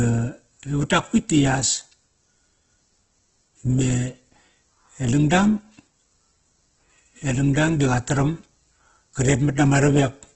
va vatakpit di yas. Me, e dangdang, e dangdang di qataram, ka retmat nama ravek.